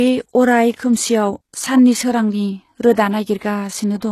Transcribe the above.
बे अराय खोमसिआव साननि सोरांनि रोदा नागिरगासिनो